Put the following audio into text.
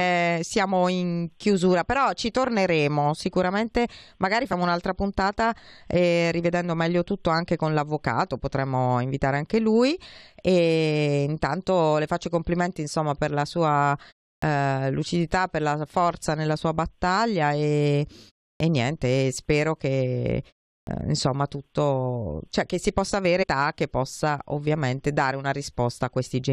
perché siamo in chiusura, però ci torneremo sicuramente, magari facciamo un'altra puntata e eh, rivedendo meglio tutto anche con l'avvocato, potremmo invitare anche lui e intanto le faccio i complimenti insomma, per la sua eh, lucidità, per la forza nella sua battaglia e, e niente, spero che eh, insomma tutto, cioè che si possa avere verità che possa ovviamente dare una risposta a questi